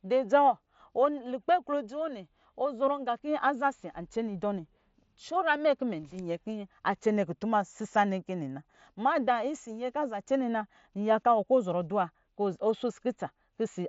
di adza wɔ lukpɛ aklodzi wɔ nɛ zɔrɔ nqakɔ aza si a yana nɛ shɔra mɛ k ndɔ nyɛ kɔ a cɛnɛ kutuma sisa nɛ ka na ka nyɛ ka za cɛnɛ na nyɛka kɔ zɔrɔ aduwa ɔ sho osi kutsa kɔ